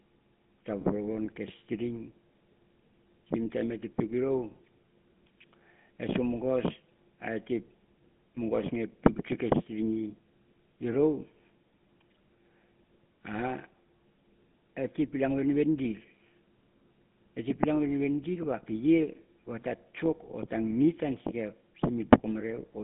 ta puk e ro, et ta pilang nenuen sir et ta pilang vadonadon ma belew, ta vadovadonma sim time ta et ta puk e ro, et ta mongos, et et ta mongos ve ariri ke string et ta mongos ve et ta pilang vevendir ve ka ie ta ta chock or ka ngit sim mi poko mareu